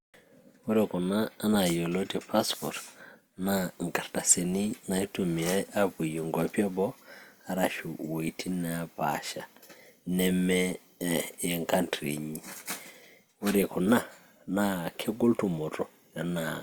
ore kuna anaa yioloti passport naa nkardasini naitumiay aapoyie inkuapi eboo arashu iwuejitin neepasha neme enkantri inyi, ore kuna naa kegol tumoto enaa